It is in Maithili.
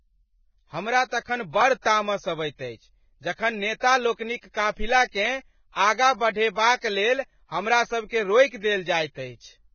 हमरा तखन बड़ तामस अबैत अछि जखन नेतालोकनिक काफिलाकेँ आगाँ बढ़ेबाक लेल हमरासभकेँ रोकि देल जाइत अछि।